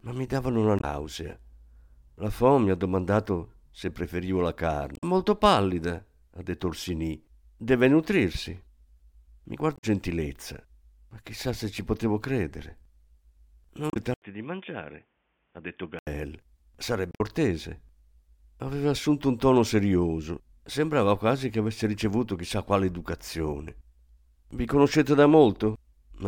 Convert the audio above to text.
ma mi davano la nausea. La Fo mi ha domandato se preferivo la carne. molto pallida, ha detto Orsini. Deve nutrirsi. Mi guardava gentilezza, ma chissà se ci potevo credere. Non rifiutarti di mangiare, ha detto Gael. Sarebbe scortese. Aveva assunto un tono serioso. Sembrava quasi che avesse ricevuto chissà quale educazione. Vi conoscete da molto? ha